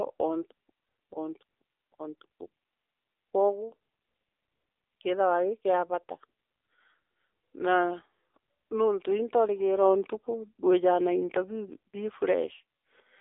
o ntuku, o ntuku, o ntuku, kwogu. keethaira gii kia bata na nontu into urugisa o ntuku. bwijaa na into bii bi tresh.